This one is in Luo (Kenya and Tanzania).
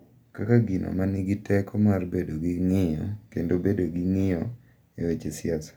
Kaka gino ma nigi teko mar bedo gi ng’iyo kendo bedo gi ng’iyo e weche siasa.